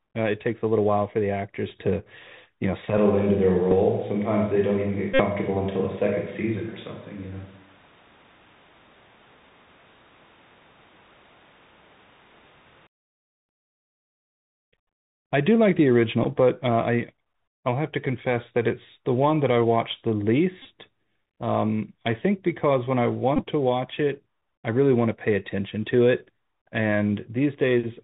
uh, it takes a little while for the actors to, you know, settle into their role. Sometimes they don't even get comfortable until a second season or something, you know. I do like the original, but uh, I I'll have to confess that it's the one that I watch the least. Um, I think because when I want to watch it, I really want to pay attention to it. And these days,